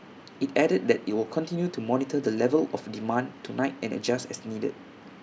IT added that IT will continue to monitor the level of demand tonight and adjust as needed